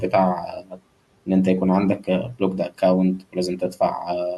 بتاع آه، ان انت يكون عندك بلوكد اكاونت ولازم تدفع آه،